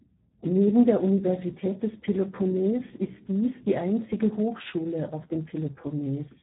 Neben der Universität des Peloponnes ist diese die einzige Hochschule auf dem Peloponnes.